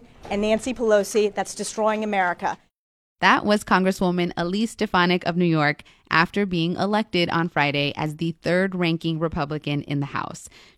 and Nancy Pelosi that's destroying America. That was Congresswoman Elise Stefanik of New York after being elected on Friday as the third ranking Republican in the House.